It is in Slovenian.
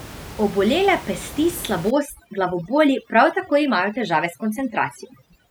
Obolele pesti slabost, glavoboli, prav tako imajo težave s koncentracijo.